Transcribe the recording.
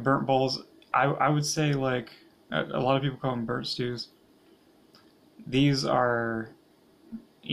burnt balls I, I would say like a, lot of people call them burnt stews. These are, you